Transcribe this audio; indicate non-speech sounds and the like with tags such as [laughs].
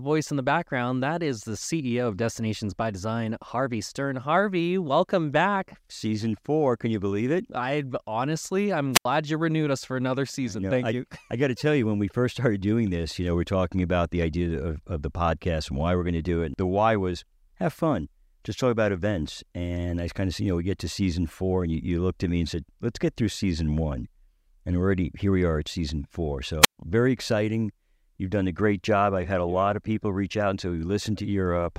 voice in the background, that is the CEO of Destinations by Design, Harvey Stern. Harvey, welcome back. Season four, can you believe it? I honestly, I'm glad you renewed us for another season. Thank I, you. [laughs] I got to tell you, when we first started doing this, you know, we're talking about the idea of, of the podcast and why we're going to do it. The why was have fun. Just talk about events. And I kind of, you know, we get to season four and you, you looked at me and said, let's get through season one. And already, here we are at season four. So very exciting You've done a great job. I've had a lot of people reach out and say, we listen to your uh,